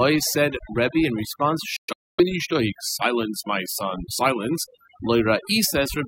Lei said, Rebbe, in response, Shtoik bini shtoik, silence, my son, silence. Leira Isas Rabbi